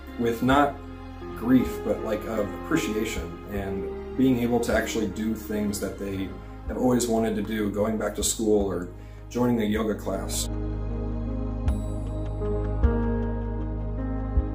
with not grief, but like of appreciation and being able to actually do things that they have always wanted to do, going back to school or joining a yoga class.